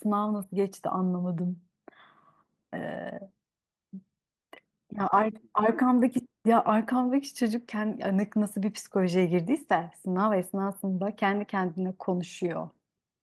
Sınav nasıl geçti anlamadım. E, ya ar- arkamdaki ya arkamdaki çocuk kendi yani nasıl bir psikolojiye girdiyse sınav esnasında kendi kendine konuşuyor